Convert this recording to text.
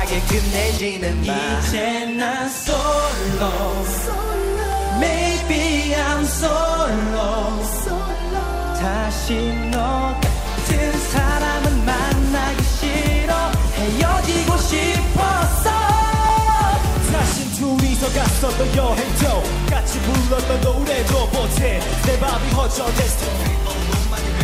끝내지는 마 이제 난 솔로 미친 같은 사람은 만나기 싫어 헤어지고 싶었어 다신 둘이서 갔었던 여행도 같이 불렀던 노래도 못해 내 맘이 허전했어